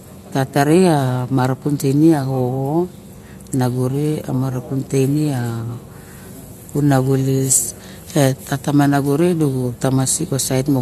tata re a marapunteine a xoxo, nago re a marapun teine a kunaxulis me tata me nago re dubu tamasikka tuna xulis ka saet mox